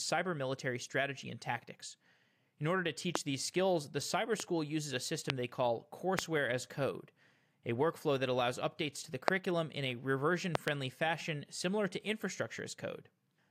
cyber military strategy and tactics. In order to teach these skills, the Cyber School uses a system they call Courseware as Code, a workflow that allows updates to the curriculum in a reversion friendly fashion similar to infrastructure as code.